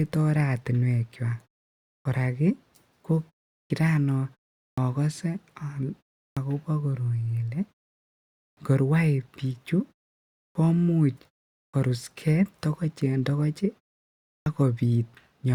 oratinwekuak ko kiran okose okobo koroi kele bichu komuch korus kee togoch en togoch ii ak kobit